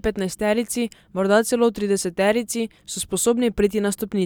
petnajsterici, morda celo trideseterici, so sposobni priti na